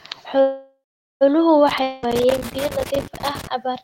Xooluhu waxay waayeen biyo nadiif ah abaarta